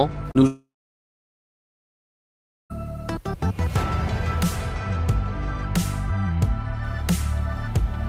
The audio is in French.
nous